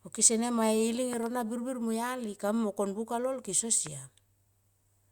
Ko kese ne ma i ling e nona birbir mo yali ka mui mo ko buka lol ke so siam